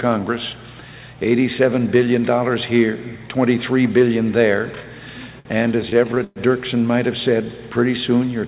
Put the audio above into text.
Congress $87 billion here, $23 billion there. And as Everett Dirksen might have said, pretty soon you're